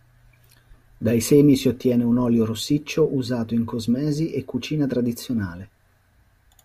Dai semi si ottiene un olio rossiccio usato in cosmesi e cucina tradizionale.